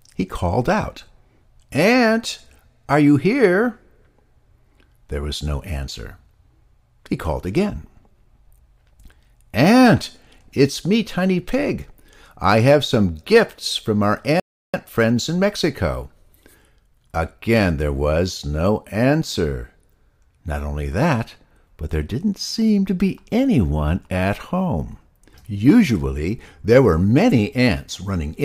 he called out, Ant, are you here? There was no answer. He called again. Ant, it's me, Tiny Pig. I have some gifts from our ant friends in Mexico. Again, there was no answer. Not only that, but there didn't seem to be anyone at home. Usually, there were many ants running in